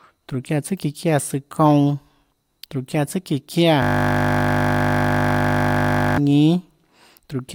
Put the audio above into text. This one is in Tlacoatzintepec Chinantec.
tróhå çiáã tsùâ çíã çiáã tsùâ çounã tróhå çiáã tsùâ çíã çiáã. ñínâ. tróhå